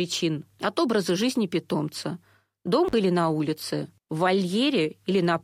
причин, от образа жизни питомца, дома или на улице, в вольере или на